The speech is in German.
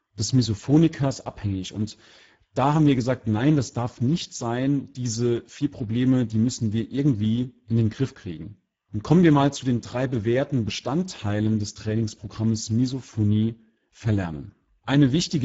des Misophonikers abhängig und da haben wir gesagt, nein, das darf nicht sein. Diese vier Probleme, die müssen wir irgendwie in den Griff kriegen. Und kommen wir mal zu den drei bewährten Bestandteilen des Trainingsprogrammes Misophonie verlernen. Eine wichtige